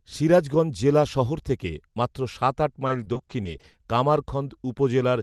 সিরাজগঞ্জ জেলা শহর থেকে মাত্র সাত আট মাইল দক্ষিণে কামারখন্দ উপজেলার